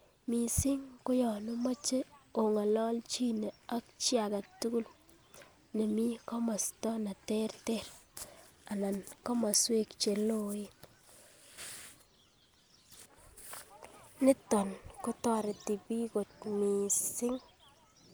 missing koyon omoche ingololjine ak chii agetutuk nemii komosto neterter anan komoswek cheloen, niton kotoreti bik kot missing.